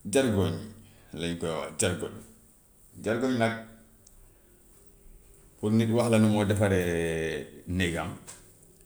jargoñ lañ koy wax, jargoñ. Jargoñ nag pour nit wax la ni muy defaree néegam